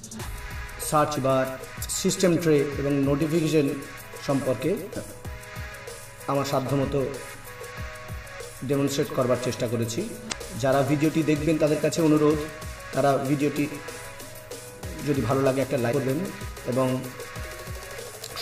search বা system tray এবং notification সম্পর্কে আমার সাধ্যমতো ডেমনস্ট্রেট করবার চেষ্টা করেছি যারা ভিডিওটি দেখবেন তাদের কাছে অনুরোধ তারা ভিডিওটি যদি ভালো লাগে একটা লাইক করবেন এবং